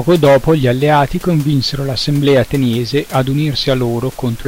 Poco dopo gli alleati convinsero l'assemblea ateniese ad unirsi a loro contro